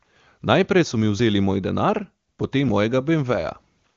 Najprej so mi vzeli moj denar, potem mojega beemveja.